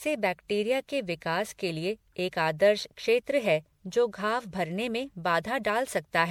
bacteria के विकास के लिए एक आदर्श क्षेत्र है, जो घाव भरने में बाधा डाल सकता